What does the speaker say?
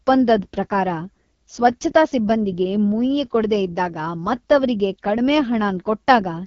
ಒಪ್ಪಂದದ್ ಪ್ರಕಾರ ಸ್ವಚ್ಛತಾ ಸಿಬ್ಬಂದಿಗೆ ಮುಯ್ಯಿ ಕೊಡ್ದೆ ಇದ್ದಾಗ ಮತ್ ಅವ್ರಿಗೆ ಕಡ್ಮೆ ಹಣನ್ ಕೊಟ್ಟಾಗ